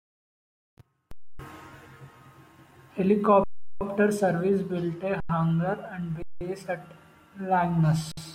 Helikopter Service built a hangar and base at Langnes.